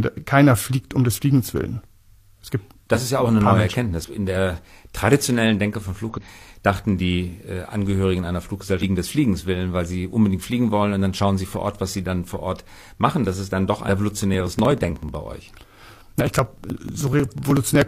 keiner fliegt um des Fliegens willen. Es gibt das ist ja auch eine neue Erkenntnis. In der traditionellen Denke von dachten die äh, Angehörigen einer Fluggesellschaft fliegen des Fliegens willen, weil sie unbedingt fliegen wollen und dann schauen sie vor Ort, was sie dann vor Ort machen. Das ist dann doch revolutionäres Neudenken bei euch. Na, ich glaube, so revolutionär